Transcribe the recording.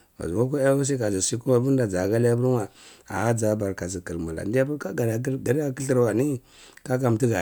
mazi mwar akwa nysc kazisit kuma virda zahani appir ngwa ahh zabara kaji kilmwala ndya pir ka kadi aka khinir wani ka kami tiga